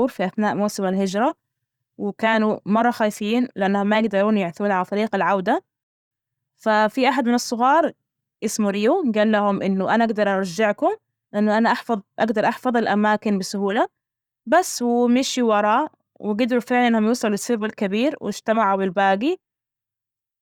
في أثناء موسم الهجرة، وكانوا مرة خايفين لأنها ما يجدرون يعثرون على طريق العودة. ففي أحد من الصغار إسمه ريو، جال لهم إنه أنا أجدر أرجعكم، إنه أنا أحفظ، أقدر أحفظ الأماكن بسهولة بس ومشيو وراه وجدروا فعل ا إنهم يوصلوا للسرب الكبير، واجتمعوا بالباجي